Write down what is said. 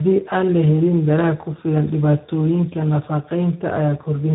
Haddii aan la helin dalag ku filan, dhibaatooyinka nafaqeynta ayaa kordhin